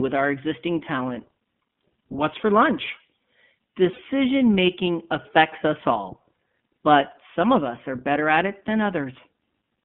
with our existing talent? What's for lunch? Decision making affects us all, but some of us are better at it than others.